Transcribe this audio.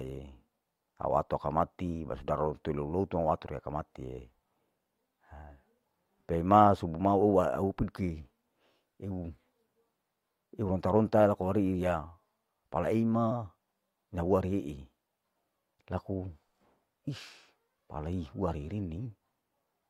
au atokamati basudarao to lalauto wa ator riya akamatie, pe ma subu ma au oua pigi iron ironta ronta laku ariiya, paleima nahuarii laku is palai hua ririnii